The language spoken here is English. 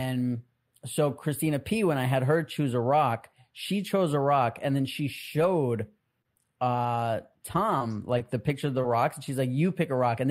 And so Christina P, when I had her choose a rock, she chose a rock, and then she showed uh, Tom like the picture of the rocks, and she's like, "You pick a rock," and